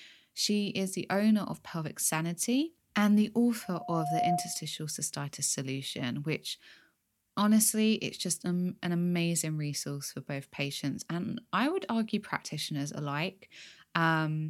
She is the owner of Pelvic Sanity and the author of the Interstitial Cystitis Solution, which Honestly, it's just an, um, an amazing resource for both patients and I would argue practitioners alike. Um,